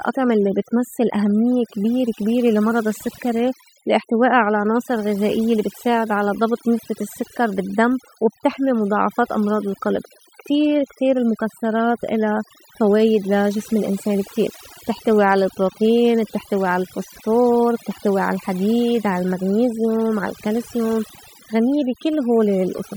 الأطعمة الّي بتمسّل أهميّة كبيرة- كبيرة لا مرضى السكّري لا إحتوائا على عناصر غِزائيّة الّي بتساعد على ضبط نسبة السكّر بالدّم، وبتحمي مُضاعفات أمراض القلب، كتير- كتير المُكسّرات إلا فوايد لا جسم الإنسان كتير، بتحتوي على بروتين، بتحتوي على الفوسفور، بتحتوي عالحديد، عالمغنيزيوم، عالكالسيوم، غنيّة بي كل هولي الأُصص،